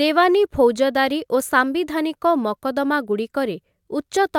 ଦେୱାନୀ ଫୌଜଦାରୀ ଓ ସାମ୍ବିଧାନିକ ମକଦ୍ଦମାଗୁଡ଼ିକରେ ଉଚ୍ଚତମ